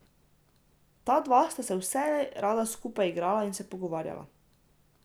Ta dva sta se vselej rada skupaj igrala in se pogovarjala.